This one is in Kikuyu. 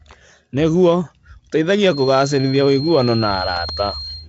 Nĩguo, ũteithagia kũgacĩrithia ũiguano na arata.